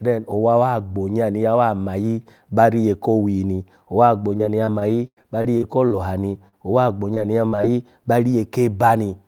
then owa wa gbo nya ni wa mayi ba riye kowi ni, awa gbo nya ni wa mayi ba riye ko oloha ni owa gbo nya ni wa mayi ba riye keba ni